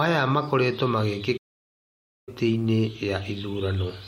"Maya makoretwo magĩkĩka kamĩtĩ-inĩ ya ithurano."